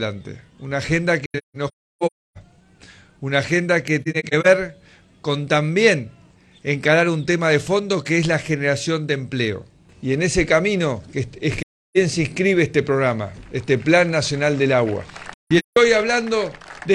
delante, una agenda que nos convoca, una agenda que tiene que ver con también encarar un tema de fondo que es la generación de empleo. Y en ese camino es que también se inscribe este programa, este Plan Nacional del Agua. Y estoy hablando de